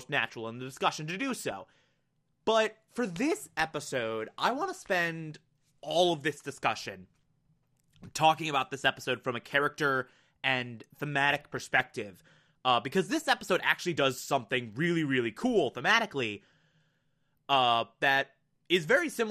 natural in the discussion to do so. But for this episode, I want to spend all of this discussion talking about this episode from a character and thematic perspective. Uh, because this episode actually does something really, really cool thematically uh, that is very similar